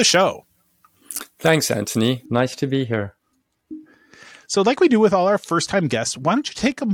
show. Thanks, Anthony. Nice to be here. So, like we do with all our first time guests, why don't you take a